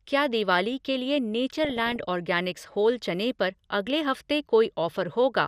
क्या दिवाली के लिए नेचर लैंड ऑर्गैनिक्स होल चने पर अगले हफ़्ते कोई ऑफ़र होगा।